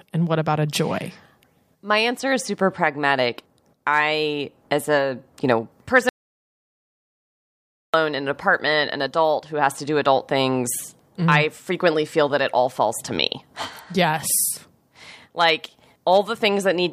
And what about a joy? My answer is super pragmatic. I, as a, you know, person alone in an apartment, an adult who has to do adult things, mm-hmm. I frequently feel that it all falls to me. Yes. like all the things that need